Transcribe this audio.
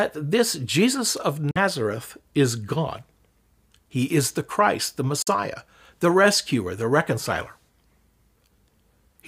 this Jesus of Nazareth is God. He is the Christ, the Messiah, the rescuer, the reconciler.